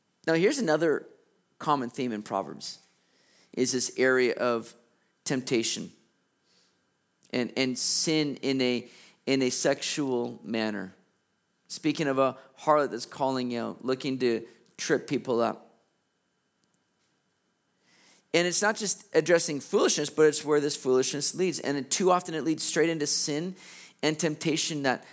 Now, here's another common theme in Proverbs is this area of temptation and, and sin in a, in a sexual manner. Speaking of a harlot that's calling out, looking to trip people up. And it's not just addressing foolishness, but it's where this foolishness leads. And too often it leads straight into sin and temptation that,